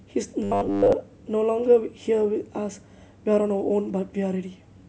he is no longer no longer here with us we are on our own but we are ready